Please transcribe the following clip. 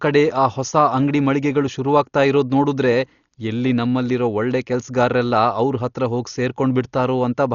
ಕಡೆ ಆ ಹೊಸ ಅಂಗ್ಡಿ ಮಳಿಗೆಗಳು ಶುರುವಾಗ್ತಾ ಇರೋದ್ ನೋಡುದ್ರೆ ಎಲ್ಲಿ ನಮ್ಮಲ್ಲಿರೋ ಒಳ್ಳೆ ಕೆಲ್ಸ್ಗಾರ್ರೆಲ್ಲ ಅವ್ರ್ ಹತ್ರ ಹೋಗ್ ಸೇರ್ಕೊಂಡ್ಬಿಡ್ತಾರೋ ಅಂತ